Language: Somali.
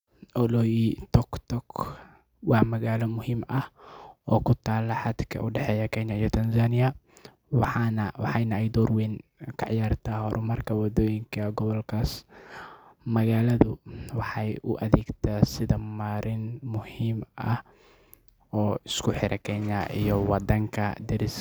Oloitoktok wa magaalo muxiim ah oo kutala hadka udahey kenya iyo tanzania waxayna ay dowr wen kaciyarta hormarka wadoyinka gabolkas, magaladu waxay uadegtaa marren muxiim ay oo iakuhirahaa magaloyinka iyo wadanka dariska